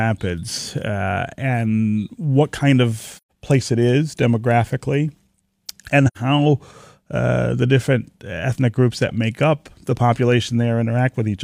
Rapids uh, and what kind of place it is demographically and how uh, the different ethnic groups that make up the population there interact with each